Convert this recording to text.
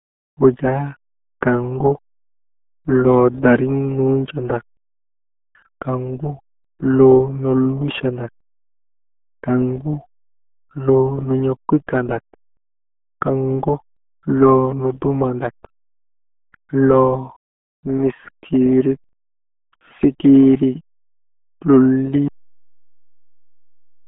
wujaa kaŋgu loo dariŋ nuunjadak, kaŋgu loo nolichandak kaŋgu loo non̰okikandak, kaŋgu loo nudumandak, loo niskiirik, sikiiri, lolii